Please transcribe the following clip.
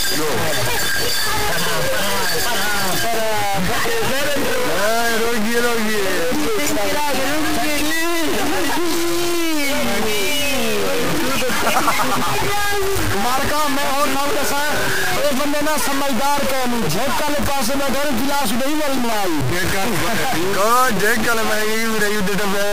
गो रोगी रोगी मारका मैं और था दसा ये बंदे ना समझदार नहीं झेक आले पास बैठे ना गिलास नहीं मलना आई को झेक आले पास गई रे उडे टपया